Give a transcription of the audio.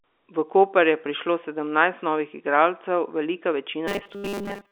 V Koper je prišlo sedemnajst novih igralcev, velika večina iz tujine.